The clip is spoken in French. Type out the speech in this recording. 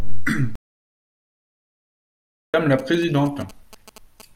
madame la présidente.